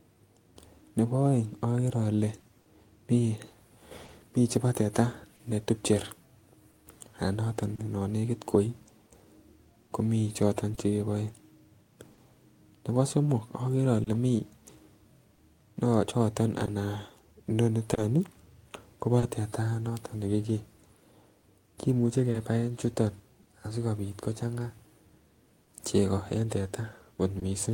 nebo oeng ogere ole miten choton che teta be tupcher anan ne nekit koii komii choton che keboen nebo somok ogere ole mii choton ana inoniton ii koboo teta noton ne kigee kimuche kebaen chuton asikopit kochanga chego en teta ko missing.